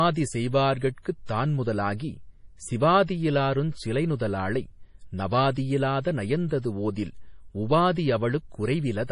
சமாதிசெய்வார்கட்குத் தான்முதலாகி சிவாதியிலாருஞ் சிலைநுதலாளை நவாதியிலாத நயந்தது ஓதில் உவாதி அவளுக் குறைவில